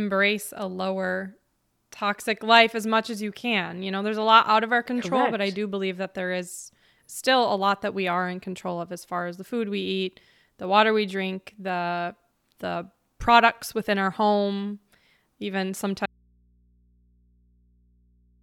embrace a lower toxic life as much as you can. You know, there's a lot out of our control, Correct. but I do believe that there is still a lot that we are in control of as far as the food we eat, the water we drink, the the products within our home, even sometimes